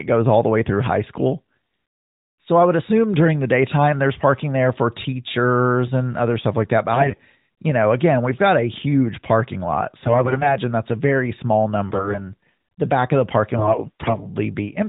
it goes all the way through high school. So I would assume during the daytime there's parking there for teachers and other stuff like that, but I you know, again, we've got a huge parking lot. So I would imagine that's a very small number, and the back of the parking lot would probably be